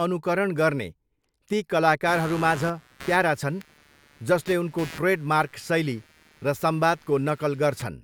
अनुकरण गर्ने ती कलाकारहरूमाझ प्यारा छन् जसले उनको ट्रेडमार्क शैली र संवादको नकल गर्छन्।